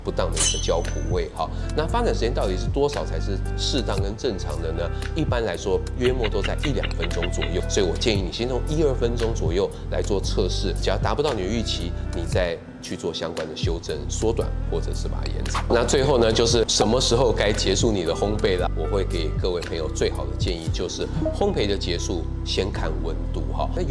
不当的一个焦苦味。哈，那发展时间到底是多少才是适当跟正常的呢？一般来说，约莫都在一两分钟左右。所以我建议你先从一二分钟左右来做测试，只要达不到你的预期，你再。去做相关的修正、缩短或者是把它延长。那最后呢，就是什么时候该结束你的烘焙了？我会给各位朋友最好的建议，就是烘焙的结束先看温度哈。那